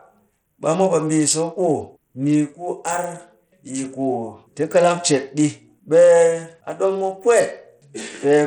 Ɓe a mop a mbii so ku ni ku ar, yi ku ti kɨlak cet ɗi. Ɓe a ɗom mop pwet pee